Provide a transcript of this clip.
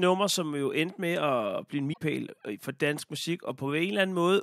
nummer, som jo endte med at blive en milepæl øh, for dansk musik, og på en eller anden måde